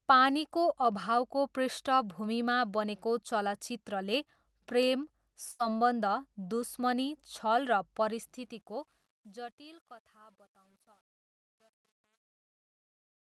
पानीको अभावको पृष्ठभूमिमा बनेको चलचित्रले प्रेम, सम्बन्ध, दुश्मनी, छल र परिस्थितिको जटिल कथा बताउँछ जसले मानव चरित्रको कालो